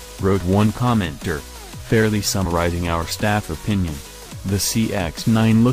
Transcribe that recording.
wrote one commenter, fairly summarizing our staff opinion. The CX-9